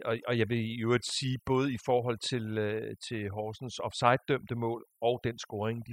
Og, og jeg vil i øvrigt sige, både i forhold til, øh, til Horsens offside-dømte mål og den scoring, de